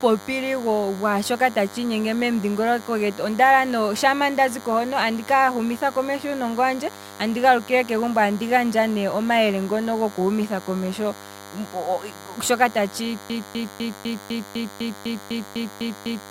omupopili gwaashoka tatshi inyenge momudhingoloko gwetu, ondaala ne shaa ndaziko hono, andika shumitha komesho uunongo wandje, andi galukile kegumbo, andi gandja ne omayele ngono goku shumitha komesho shoka tatshi